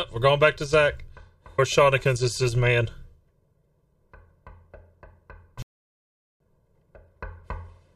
we're going back to Zack. Or Shawnikins is his man.